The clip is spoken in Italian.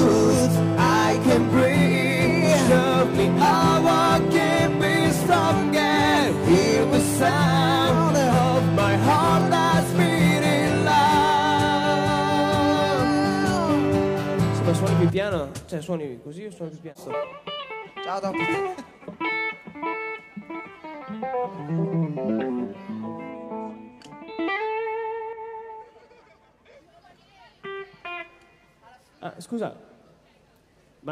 sound of my heart that's beating loud. Se la suoni più piano, cioè suoni così o suoni più piano? Sto. Ciao Tom. Ah, scusa,